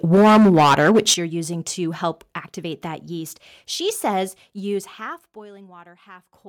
warm water, which you're using to help activate that yeast, she says use half boiling water, half